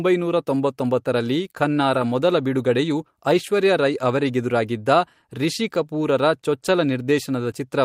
ಒಂಬೈನೂರ ತೊಂಬತ್ತೊಂಬತ್ತರಲ್ಲಿ, ಖನ್ನಾರ ಮೊದಲ ಬಿಡುಗಡೆಯು ಐಶ್ವರ್ಯಾ ರೈ ಅವರಿಗೆದುರಾಗಿದ್ದ, ರಿಷಿ ಕಪೂರರ ಚೊಚ್ಚಲ ನಿರ್ದೇಶನದ